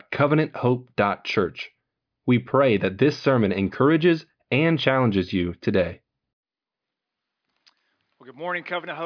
www.covenanthope.church. We pray that this sermon encourages and challenges you today. Well, good morning, Covenant